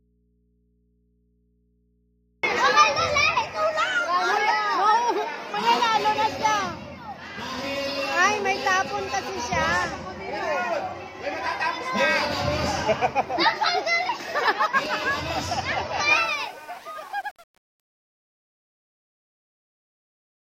siya. Ay, may tapon kasi siya. May matatapos